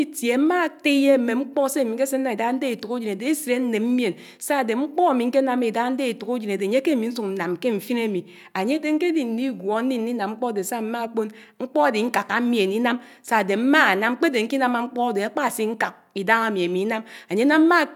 nnítié mmá teyé mmé mkpó sé amì ñkesènám ìdáhà ndè étòkájén ésíd áném míén, sádé mkpó ámɨ ñkeñámá ìdàhá ñdé e’tokasen àdé ànyé kémì ñsùk nnàm ké mdèn àmì. mièn ìnam, sàdé mmánam. kpedé ñkínámà mkpódé àkpasìñkàk àdáhámì àmunám. Áyénám mmá